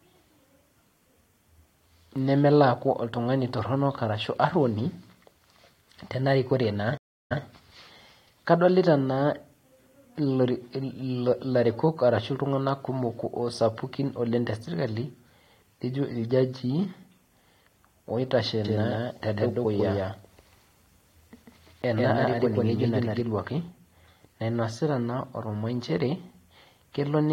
nemelo aakuba uoni terikore kadolta ilarikok ashu ltung'anak sapukin teserkali lijo iljajii oitashe tedukuya enaarikono ng'ejuk nategeluaki nainasita ormumai nchere kelo